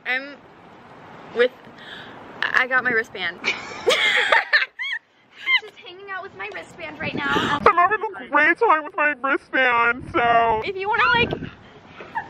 I'm with. I got my wristband. Just hanging out with my wristband right now. I'm having a great time with my wristband, so. If you want to, like.